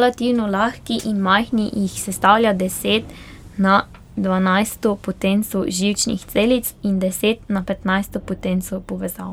relativno lahki in majhni, jih sestavlja deset na dvanajsto potenco živčnih celic in deset na petnajsto potenco povezav.